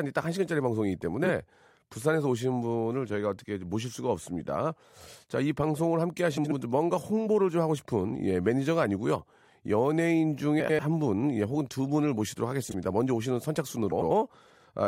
딱 한시간짜리 방송이기 때문에 부산에서 오시는 분을 저희가 어떻게 모실 수가 없습니다. 자, 이 방송을 함께 하시는 분들 뭔가 홍보를 좀 하고 싶은 예, 매니저가 아니고요. 연예인 중에 한 분, 예, 혹은 두 분을 모시도록 하겠습니다. 먼저 오시는 선착순으로 아,